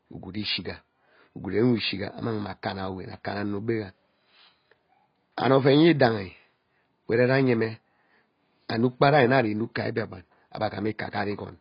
ugwuru ishiga ugwuruwe ishiga amang mme akam owowen akama ano ghega and oven yidaihi we ireranye mme anuk kpaa rai nne ari inuk gai biakoan ebe agham ike aget igoon